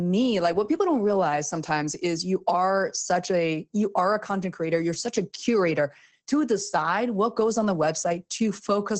me like what people don't realize sometimes is you are such a you are a content creator you're such a curator to decide what goes on the website to focus